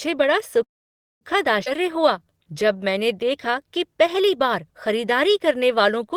बड़ा सुखद आश्चर्य हुआ जब मैंने देखा कि पहली बार खरीदारी करने वालों को